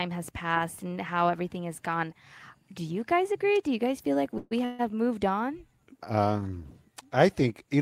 has passed and how everything has gone. Do you guys agree? Do you guys feel like we have moved on? Um, I think, you